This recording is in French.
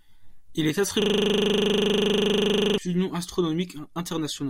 Il est attribué l’union astronomique internationale.